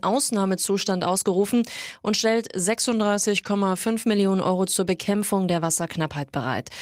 Ausnahmezustand ausgerufen und stellt 36,5 Millionen Euro zur Bekämpfung der Wasserknappheit bereit.